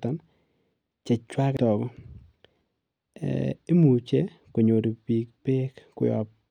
chechwaget chetagu. Imuche konyor biik beek koyob